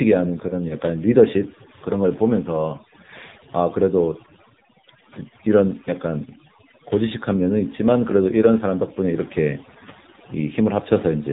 하는 그런 약간 리더십 그런 걸 보면서 아, 그래도 이런 약간 고지식한 면은 있지만 그래도 이런 사람 덕분에 이렇게 이 힘을 합쳐서 이제